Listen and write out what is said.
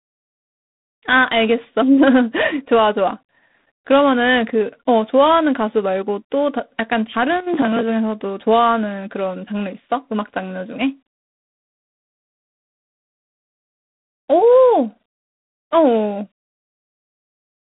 아, 알겠어. 좋아, 좋아. 그러면은 그, 어, 좋아하는 가수 말고 또 다, 약간 다른 장르 중에서도 좋아하는 그런 장르 있어? 음악 장르 중에? 오! 어,